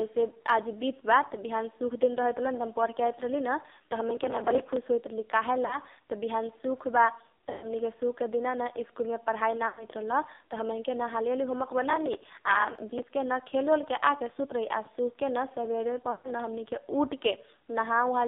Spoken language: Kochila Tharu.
जैसे आजु बिफबा बिहान सुख दिन रहैत रहलन त हम पढके आइत रहली न । त हमनी के बरी खुस होइत रहली त काहेला त बिहान सुख बा त हमनी के सुख के दिना न स्कूल मे पढाइ न होइत रहल त हमनी के हाली हाली होमवर्क बनाली बिफ केन खेल ओलके आके सुत रही। आ सुखकेन सबेरे पहरन हमनी के उठके नहा ओहा